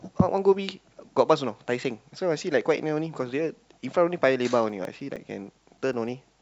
want to go Ubi got bus or no Tai-Seng just now I see like quite near only consider in front only Paya-Lebar only [what] see like I can turn only